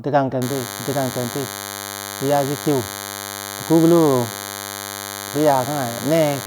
dikang kenti, cho dokankenti, bikokiloko, ki yakanye nee,